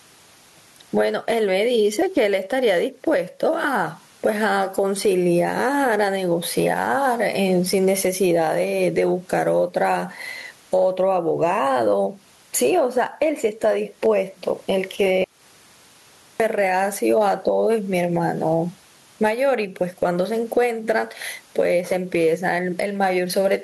Bueno, él me dice que él estaría dispuesto a... Pues a conciliar, a negociar, eh, sin necesidad de, de buscar otra, otro abogado. Sí, o sea, él sí está dispuesto. El que súper reacio a todo es mi hermano mayor y pues cuando se encuentran, pues empieza el, el mayor sobre